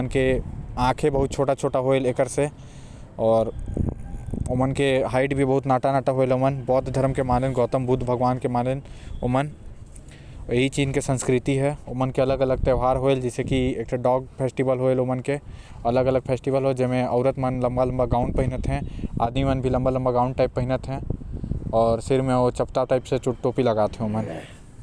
नूडल्स से पेट भरल।